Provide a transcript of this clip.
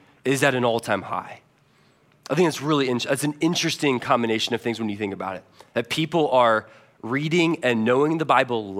is at an all time high. I think it's really in- an interesting combination of things when you think about it. That people are reading and knowing the Bible